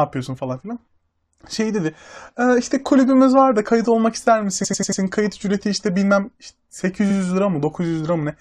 yapıyorsun falan filan. Şey dedi, e, işte kulübümüz var da kayıt olmak ister misin? Kayıt ücreti işte bilmem işte 800 lira mı 900 lira mı ne?